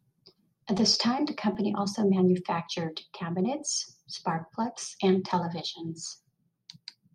At this time the company also manufactured cabinets, sparkplugs and televisions.